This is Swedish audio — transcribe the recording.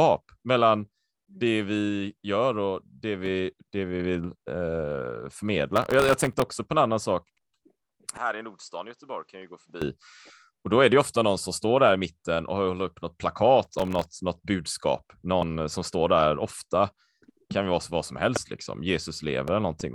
gap mellan det vi gör och det vi, det vi vill eh, förmedla. Jag, jag, tänkte också på en annan sak. Här i Nordstan i Göteborg kan jag gå förbi och då är det ofta någon som står där i mitten och håller upp något plakat om något, något budskap. Någon eh, som står där ofta kan vara vad som helst, liksom. Jesus lever eller någonting.